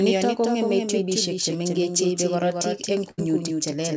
Myonitok kong'eme tubisiek chemengech cheibe korotik en kunyutik chelelach